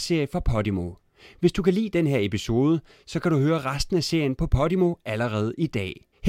fra Podimo. Hvis du kan lide den her episode, så kan du høre resten af serien på Podimo allerede i dag.